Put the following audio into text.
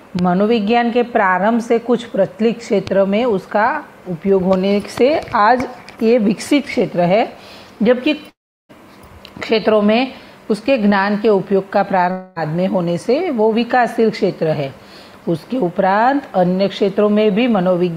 मनोविज्ञान के प्रारंभ से कुछ प्रचलित क्षेत्र में उसका उपयोग होने से आज ये विकसित क्षेत्र है जबकि क्षेत्रों में उसके ज्ञान के उपयोग का प्रारंभ बाद में होने से वो विकासशील क्षेत्र है उसके उपरांत अन्य क्षेत्रों में भी मनोविज्ञान